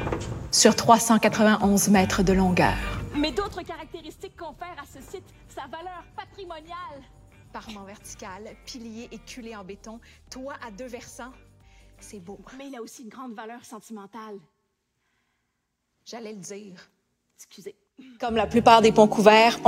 Sur 391 mètres de longueur. Mais d'autres caractéristiques confèrent à ce site sa valeur patrimoniale. Parment vertical, pilier et en béton, toit à deux versants. C'est beau. Mais il a aussi une grande valeur sentimentale. J'allais le dire. Excusez. Comme la plupart des ponts couverts,